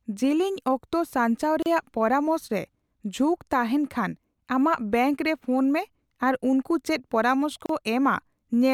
ᱡᱮᱞᱮᱧ ᱚᱠᱛᱚ ᱥᱟᱧᱪᱟᱣ ᱨᱮᱭᱟᱜ ᱯᱚᱨᱟᱢᱚᱥ ᱨᱮ ᱡᱷᱩᱸᱠ ᱛᱟᱸᱦᱮᱱ ᱠᱷᱟᱱ ᱟᱢᱟᱜ ᱵᱮᱝᱠ ᱨᱮ ᱯᱷᱚᱱ ᱢᱮ ᱟᱨ ᱩᱱᱠᱩ ᱪᱮᱫ ᱯᱚᱨᱟᱢᱚᱥ ᱠᱚ ᱮᱢᱟ ᱧᱮᱞ